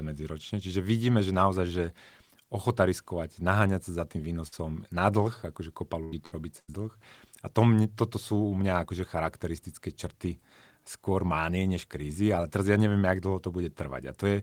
medziročne. Čiže vidíme, že naozaj, že ochota riskovať, naháňať sa za tým výnosom na dlh, akože kopa ľudí to robí cez dlh. A to mne, toto sú u mňa akože charakteristické črty skôr mánie než krízy, ale teraz ja neviem, jak dlho to bude trvať. A to je,